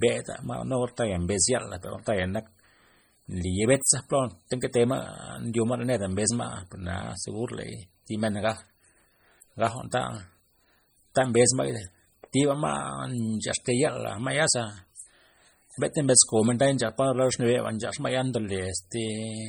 mbeda' ma' nu orta'ya mbes yala' per jwa'n nak taya nly yalbet, plopa nke tema' ndyoma' re neda ze mbes ma' per nea segur ley zi men ngaj gaj gax ta mbes ma'y, thiba ma' nchaste ya'la ma' za mbenta mbes ko'u mentaya nchax po lo xkou lo beba nchax ma'ya ndole este.